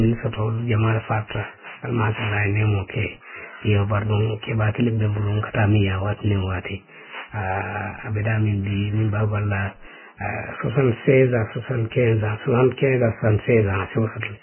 minnu soto, jamaa le faata, alamaa, ala ye neemoo ke i ye. Iyoo, bari duŋ keebaa kiliŋ be nbulu nka taa miŋ yaa waati niŋ waati a, aa a be daamiŋ bii miŋ be a bali la aa sosanti seesaŋ, sosanti kensaŋ, sosanti kensaŋ, sosanti seesaŋ a se wo soto.